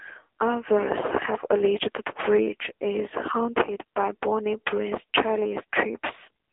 Others have alleged the bridge is haunted by Bonny Prince Charlie's troops.